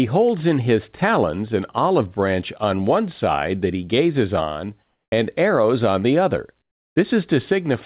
holds in his talons an olive branch on one side that he gazes on, and arrows on the other. This is to signify